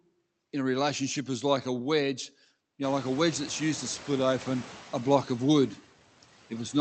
in a relationship is like a wedge, you know, like a wedge that's used to split open a block of wood. If it's